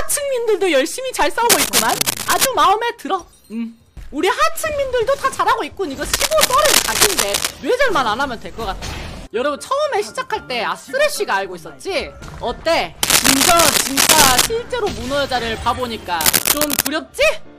하층민들도 열심히 잘 싸우고 있구만 아주 마음에 들어 음. 우리 하층민들도 다 잘하고 있군 이거 15서랭 각인데 뇌절만 안하면 될것 같아 여러분 처음에 시작할 때 아스레쉬가 알고 있었지? 어때? 진정 진짜 실제로 문어 여자를 봐보니까 좀 두렵지?